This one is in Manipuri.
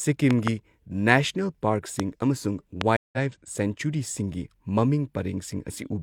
ꯁꯤꯛꯀꯤꯝꯒꯤ ꯅꯦꯁꯅꯦꯜ ꯄꯥꯔꯛꯁꯤꯡ ꯑꯃꯁꯨꯡ ꯋꯥꯏꯜꯗꯂꯥꯏꯐ ꯁꯦꯡꯆꯨꯔꯤꯁꯤꯡꯒꯤ ꯃꯃꯤꯡ ꯄꯔꯦꯡꯁꯤꯡ ꯑꯁꯤ